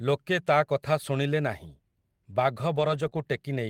ଲୋକେ ତା' କଥା ଶୁଣିଲେ ନାହିଁ, ବାଘ ବରଜକୁ ଟେକି